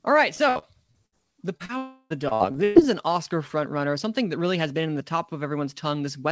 All right. So the Power Dog. This is an Oscar frontrunner, something that really has been in the top of everyone's tongue. This